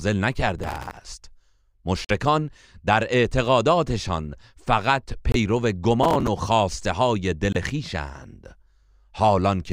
نازل نکرده است مشرکان در اعتقاداتشان فقط پیرو گمان و خواسته های دلخیشند حالان